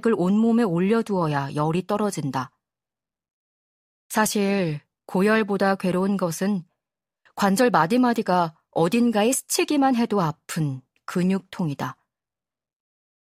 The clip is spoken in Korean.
온몸에 올려두어야 열이 떨어진다. 사실 고열보다 괴로운 것은 관절 마디마디가 어딘가에 스치기만 해도 아픈 근육통이다.